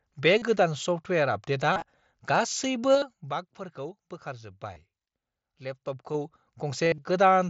बे गोदान सफ्टवेआर आपडेटआ गासैबो बागफोरखौ बोखारजोब्बाय। लेपटपखौ गंसे गोदानथार